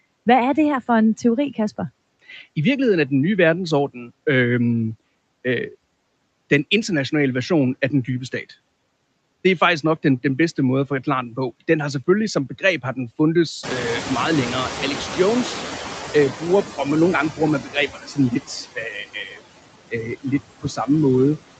Hvad er det her for en teori, Kasper? I virkeligheden er den nye verdensorden øh, øh, den internationale version af den dybe stat. Det er faktisk nok den, den bedste måde for at forklare den på. Den har selvfølgelig som begreb har den fundet øh, meget længere. Alex Jones øh, bruger, og man, nogle gange bruger man begreberne sådan lidt, øh, øh, øh, lidt på samme måde.